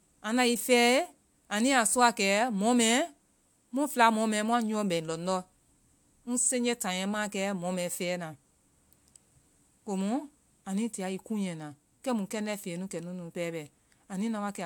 anda i fɛɛe, anui yaa sɔa kee mɔ mɛɛ, mu fɛa mɔ mɛɛ mua nyɔɔ bɛn lɔndɔ. ŋ senje taiyɛ maa kɛ mɔ mɛɛ fɛɛna. komu anui tiya i kuunyɛ na, kɛmu kɛndɛ feŋɛ nu kɛ nunu pɛɛ bɛ. anu i na wa kɛ